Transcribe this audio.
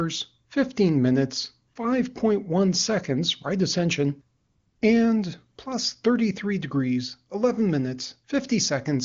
15 minutes, 5.1 seconds right ascension, and plus 33 degrees, 11 minutes, 50 seconds